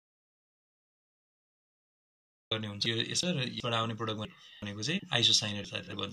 गर्ने हुन्छ र यो यसबाट आउने प्रडक्ट भनेको चाहिँ आइसोसाइनाइड भन्छ